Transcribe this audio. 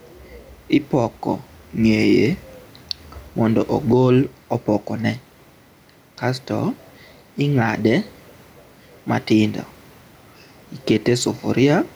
ipoko ng'eye mondo ogol opoko ne kasto ing'ade matindo. Ikete e sufuria